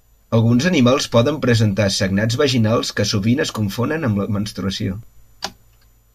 Alguns animals poden presentar sagnats vaginals que sovint es confonen amb la menstruació.